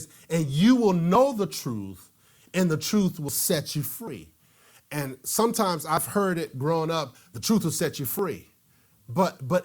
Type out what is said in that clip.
And you will know the truth, and the truth will set you free. And sometimes I've heard it growing up the truth will set you free. But, but